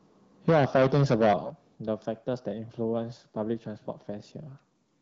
here are five things about the factors that influence public transport fares here